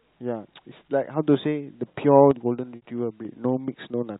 ya it's like the pure golden retriever breed no mix no